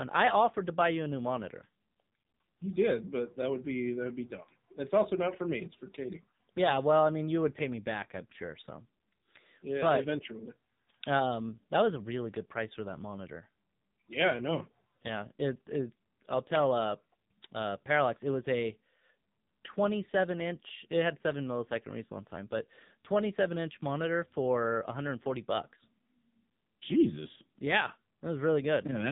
I offered to buy you a new monitor. You did, but that would be that would be dumb. It's also not for me. It's for Katie. Yeah, well, I mean, you would pay me back, I'm sure. So. Yeah, but, eventually. Um, that was a really good price for that monitor. Yeah, I know. Yeah, it it. I'll tell uh, uh, Parallax. It was a 27 inch. It had seven millisecond response time, but 27 inch monitor for 140 bucks. Jesus. Yeah, that was really good. Yeah, that